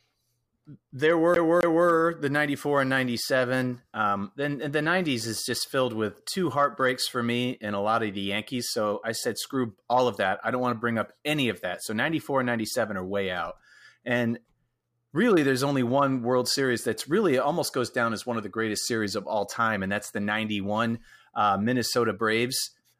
there were the 94 and 97 um, then the 90s is just filled with two heartbreaks for me and a lot of the yankees so i said screw all of that i don't want to bring up any of that so 94 and 97 are way out and really there's only one world series that's really almost goes down as one of the greatest series of all time and that's the 91 uh, Minnesota Braves